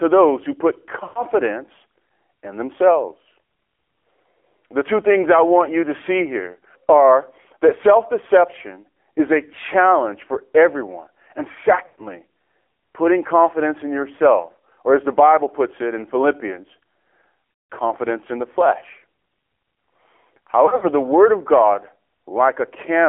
to those who put confidence in themselves. The two things I want you to see here are that self deception is a challenge for everyone. And secondly, putting confidence in yourself, or as the Bible puts it in Philippians, confidence in the flesh. However, the Word of God, like a camera